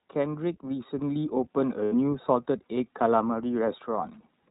Kendrick recently opened a new Salted Egg Calamari restaurant